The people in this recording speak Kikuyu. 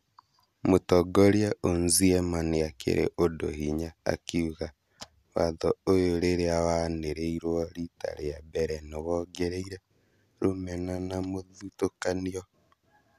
Mũtongoria Onziema nĩakĩrĩ ũndũ hinya akiuga "watho ũyũ rĩrĩa wanĩrĩirwo rita rĩa mbere, nĩwongereire rũmena na mũthutũkanio"